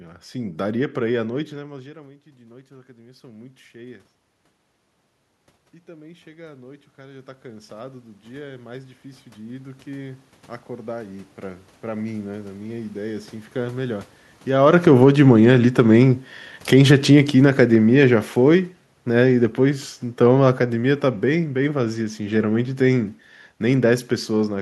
assim, daria pra ir à noite, né? Mas geralmente de noite as academias são muito cheias. E também chega à noite, o cara já tá cansado do dia, é mais difícil de ir do que acordar aí, pra, pra mim, né? Na minha ideia, assim, fica melhor. E a hora que eu vou de manhã ali também, quem já tinha que ir na academia já foi, né? E depois, então a academia tá bem, bem vazia, assim. Geralmente tem nem 10 pessoas na